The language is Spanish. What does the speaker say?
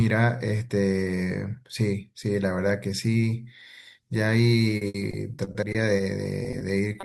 Mira, este, sí, sí, la verdad que sí. Ya ahí trataría de, de- de ir